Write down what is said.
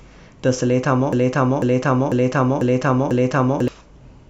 The Seletar Mall